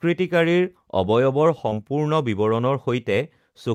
দুষ্কৃতিকাৰীৰ অবয়ৱৰ সম্পূৰ্ণ বিৱৰণৰ সৈতে